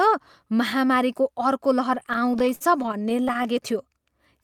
महामारीको अर्को लहर आउँदैछ भन्ने लागेथ्यो।